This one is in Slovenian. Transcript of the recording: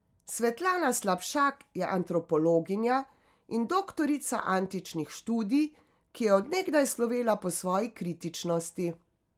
Svetlana Slapšak je antropologinja in doktorica antičnih študij, ki je od nekdaj slovela po svoji kritičnosti.